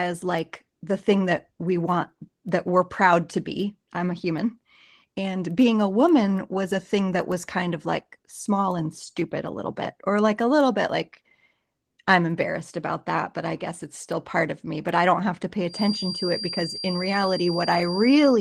as like the thing that we want that we're proud to be i'm a human and being a woman was a thing that was kind of like small and stupid a little bit or like a little bit like i'm embarrassed about that but i guess it's still part of me but i don't have to pay attention to it because in reality what i really